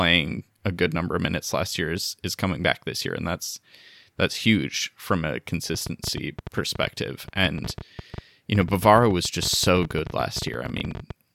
playing a good number of minutes last year is is coming back this year and that's that's huge from a consistency perspective and you know Bavaro was just so good last year. I mean,